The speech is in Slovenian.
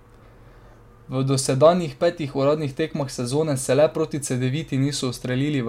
V dosedanjih petih uradnih tekmah sezone se le proti Cedeviti niso ustrelili